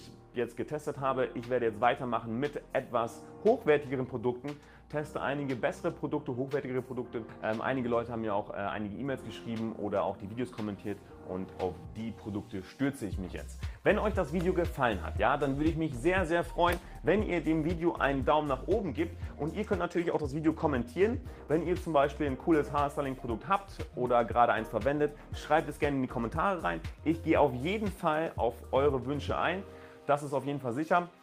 jetzt getestet habe. Ich werde jetzt weitermachen mit etwas hochwertigeren Produkten teste einige bessere Produkte, hochwertigere Produkte. Ähm, einige Leute haben mir auch äh, einige E-Mails geschrieben oder auch die Videos kommentiert und auf die Produkte stürze ich mich jetzt. Wenn euch das Video gefallen hat, ja, dann würde ich mich sehr, sehr freuen, wenn ihr dem Video einen Daumen nach oben gebt und ihr könnt natürlich auch das Video kommentieren. Wenn ihr zum Beispiel ein cooles Haarstyling-Produkt habt oder gerade eins verwendet, schreibt es gerne in die Kommentare rein. Ich gehe auf jeden Fall auf eure Wünsche ein. Das ist auf jeden Fall sicher.